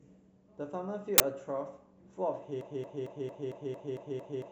the farmer filled a trough full of hay